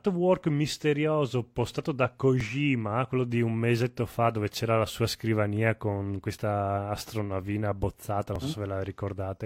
l'artwork misterioso postato da Kojima, quello di un mesetto fa dove c'era la sua scrivania con questa astronavina bozzata, non so mm. se ve la ricordate,